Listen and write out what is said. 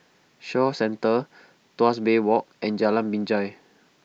Shaw Centre Tuas Bay Walk and Jalan Binjai